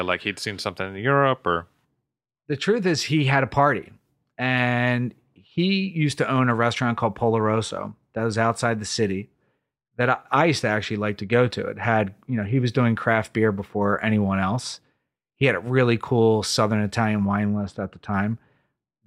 Like he'd seen something in Europe or? The truth is, he had a party and he used to own a restaurant called Polaroso that was outside the city that I used to actually like to go to. It had, you know, he was doing craft beer before anyone else. He had a really cool Southern Italian wine list at the time.